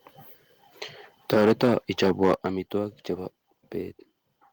Toreto ichopwo amitwogik chebo pet